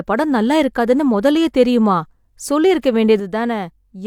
படம் நல்லா இருக்காதுன்னு முதல்லயே தெரியுமா? சொல்லிருக்க வேண்டியது தான.